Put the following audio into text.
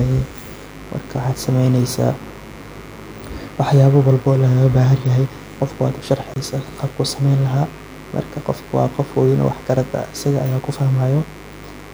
marka waxad sameeyneysa wax yabo walbo oo laga bahan yahay qofka wad usharxeysa qabku sameeyn laha marka qofka waa qof weyn oo wax garad ah asaga kufahmaayo